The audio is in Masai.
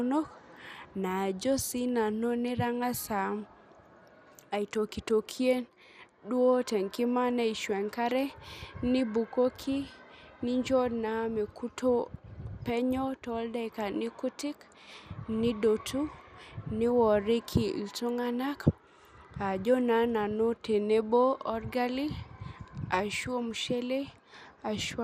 naajo sinanu nitang'asa aitokitokie, duo tenkima neishu enkare, nibukoki nincho naa mekuto penyo toldakikani kutik, nidotu, niworiki iltung'anak, aajo na nanu tenebo orgali, arashu ormushele, arashu